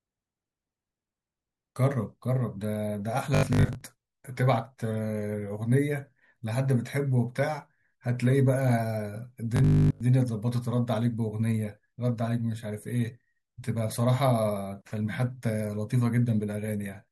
جرب جرب ده ده احلى فليرت تبعت آه، اغنيه لحد بتحبه وبتاع هتلاقي بقى الدنيا الدنيا اتظبطت رد عليك باغنيه رد عليك مش عارف ايه تبقى بصراحه تلميحات آه، لطيفه جدا بالاغاني يعني